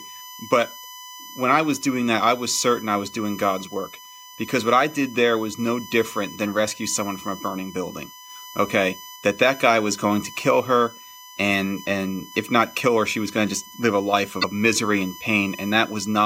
But when I was doing that, I was certain I was doing God's work because what I did there was no different than rescue someone from a burning building. Okay. That that guy was going to kill her and, and if not kill her, she was going to just live a life of misery and pain. And that was not